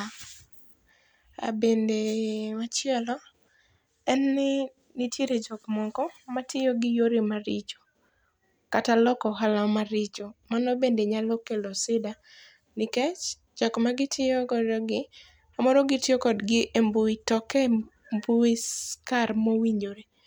Bende machielo en nitiere jok moko matiyo gi yore maricho kata loko ohala maricho mano bende nyalo kelo sida. Nikech, jok ma gitiyogodo gi samoro gitiyo kodgi e mbui tok e mbui kar moweinjore.